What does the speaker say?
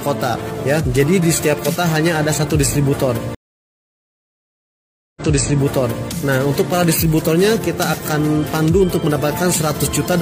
kota ya. Jadi di setiap kota hanya ada satu distributor. Nah, untuk para distributornya kita akan pandu untuk mendapatkan 100 juta